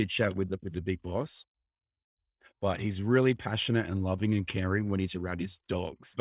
chat with the with the big boss. But he's really passionate and loving and caring when he's around his dogs.